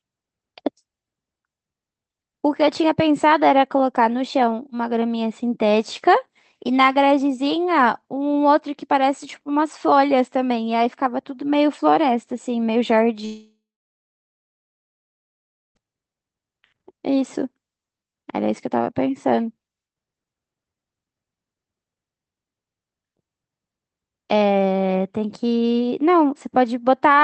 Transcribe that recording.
O que eu tinha pensado era colocar no chão uma graminha sintética e na gradezinha um outro que parece tipo umas folhas também. E aí ficava tudo meio floresta, assim, meio jardim. É Isso. Era isso que eu tava pensando. É, tem que. Não, você pode botar